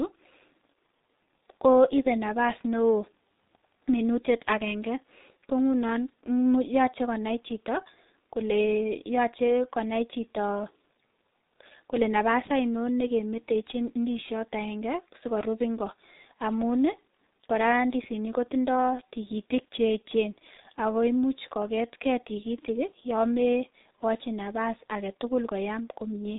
ko Ibe nafas neo minutiet agenge ko ngunon koyoche konai Chito Kole yoche Kole nafas ainon nekemwtechin ndisiyot akenge asikorub Ingo amun kora ndisinik kotindo tikitik cheyechen ako imuch kogetken tigitik yon mekochi nafas agetugul koyam komnye.